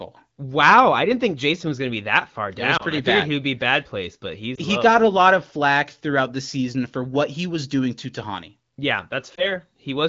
Wow, I didn't think Jason was going to be that far down. It pretty I bad. He'd be bad place, but he's he low. got a lot of flack throughout the season for what he was doing to Tahani. Yeah, that's fair. He was